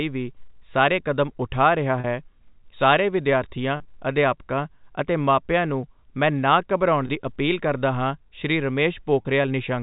ਵੀ ਸਾਰੇ ਕਦਮ ਉਠਾ ਰਿਹਾ ਹੈ ਸਾਰੇ ਵਿਦਿਆਰਥੀਆਂ, ਅਧਿਆਪਕਾਂ ਅਤੇ ਮਾਪਿਆਂ ਨੂੰ ਮੈਂ ਨਾ ਘਬਰਾਉਣ ਦੀ ਅਪੀਲ ਕਰਦਾ ਹਾਂ ਸ਼੍ਰੀ ਰਮੇਸ਼ ਪੋਖਰਿਯਾਲ ਨਿਸ਼ੰਕ।